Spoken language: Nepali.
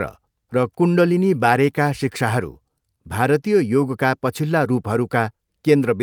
र कुण्डलिनीबारेका शिक्षाहरू भारतीय योगका पछिल्ला रूपहरूका केन्द्रबिन्दु